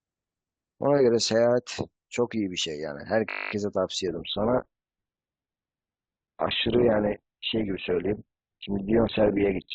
Ona göre seyahat çok iyi bir şey yani. Herkese tavsiye ediyorum. Sana aşırı yani şey gibi söyleyeyim. Şimdi diyorsun Serbia'ya gideceğim.